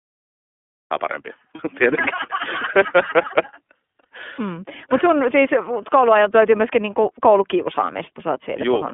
vähän parempia, tietenkin. Mm. Mutta sun siis kouluajalta löytyy myöskin niinku koulukiusaamista, sä oot siitä Juu,